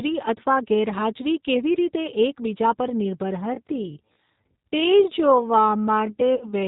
અથવા ગેરહાજરી કેવી રીતે એકબીજા પર નિર્ભર હતી તે જોવા માટે